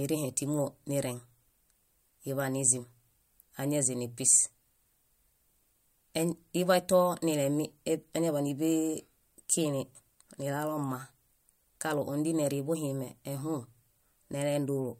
nirĩhe tímoo nireŋ iḃanizim. Añazinipis. Zḃatonilemi, áñaḃaniḃee kiilĩ nilaalo mma kaɭo ondineribuhime ehũu, nelem